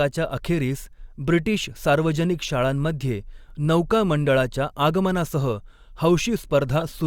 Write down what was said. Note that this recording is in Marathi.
अखेरीस ब्रिटीश सार्वजनिक शाळांमध्ये 'नौका मंडळा'च्या आगमनासह हौशी स्पर्धा